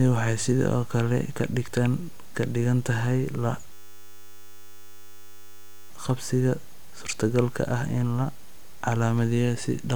waxay sidoo kale ka dhigan tahay la-qabsiga suurtagalka ah in la calaamadiyo si ka